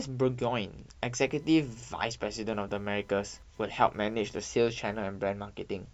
Burgoyne executive vice president of the Americas will help manage the sales channel and brand marketing